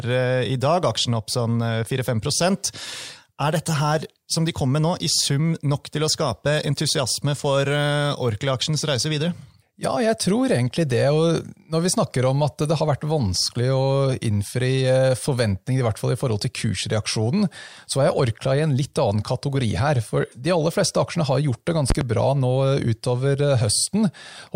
i dag. Aksjen opp sånn 4-5 Er dette her som de kommer med nå, i sum nok til å skape entusiasme for Orkla-aksjens reise videre? Ja, jeg tror egentlig det. Og når vi snakker om at det har vært vanskelig å innfri eh, forventninger, i hvert fall i forhold til kursreaksjonen, så er Orkla i en litt annen kategori her. For de aller fleste aksjene har gjort det ganske bra nå eh, utover eh, høsten.